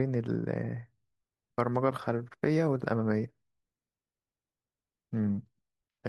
بين ال- البرمجة الخلفية والأمامية مم.